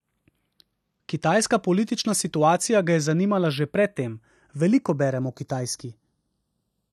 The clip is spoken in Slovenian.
Kitajska politična situacija ga je zanimala že pred tem: 'Veliko berem o Kitajski.